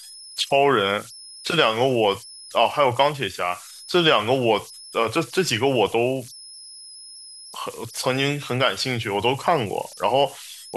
超人这两个我，哦，还有钢铁侠这两个我，呃，这这几个我都很曾经很感兴趣，我都看过。然后我